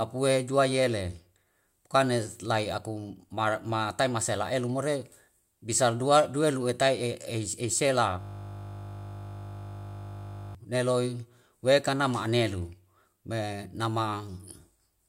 apuwe juwai yele kan lai aku matai masela elu more bisa duelu etai ei sela neloi weka nama anelu. Me nama